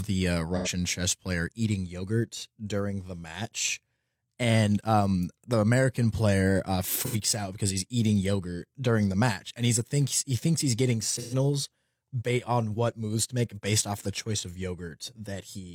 the uh, Russian chess player eating yogurt during the match, and um, the American player uh, freaks out because he's eating yogurt during the match, and he's a thinks he thinks he's getting signals bait on what moves to make based off the choice of yogurt that he